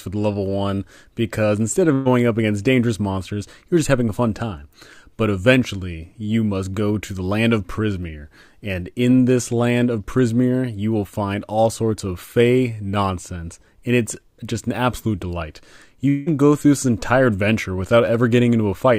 for the level 1 because instead of going up against dangerous monsters, you're just having a fun time. But eventually, you must go to the land of Prismeer. And in this land of Prismeer, you will find all sorts of fey nonsense. And it's just an absolute delight. You can go through this entire adventure without ever getting into a fight